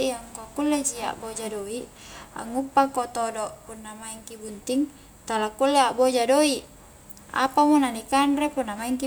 angkua kulle ji akboja doik, anguppa ko todo punna maingki bunting tala kulle akboja doik apamo na ni kanre punna maingki